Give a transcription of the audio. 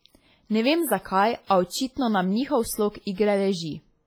Ne vem zakaj, a očitno nam njihov slog igre leži.